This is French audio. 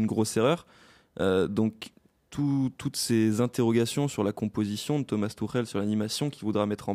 grosse erreur. donc toutes ces interrogations sur la composition de Thomas Tuchel, sur l'animation qu'il voudra mettre en